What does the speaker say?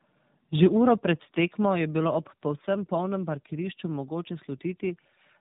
Že uro pred tekmo je bilo ob povsem polnem parkirišču mogoče slutiti,